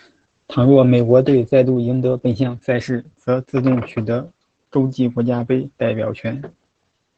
倘若美国队再度赢得本项赛事，则自动取得洲际国家杯代表权。